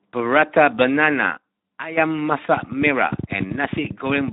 Prata Banana Ayam Masak Merah and Nasi Goreng